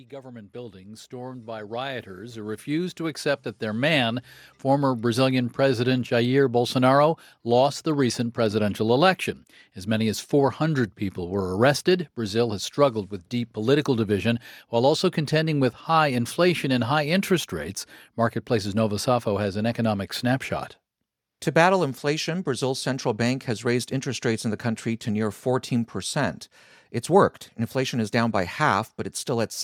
government buildings stormed by rioters who refuse to accept that their man, former Brazilian President Jair Bolsonaro, lost the recent presidential election. As many as 400 people were arrested. Brazil has struggled with deep political division while also contending with high inflation and high interest rates. Marketplace's Nova Safo has an economic snapshot. To battle inflation, Brazil's central bank has raised interest rates in the country to near 14%. It's worked. Inflation is down by half, but it's still at